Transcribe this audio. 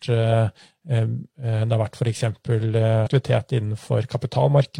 eh, eh, det har vært f.eks. Eh, aktivitet innenfor kapitalmarkedet,